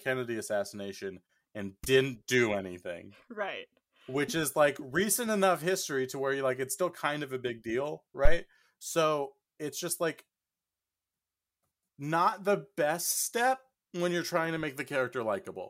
Kennedy assassination and didn't do anything. Right. Which is like recent enough history to where you like it's still kind of a big deal, right? So it's just like not the best step when you're trying to make the character likable.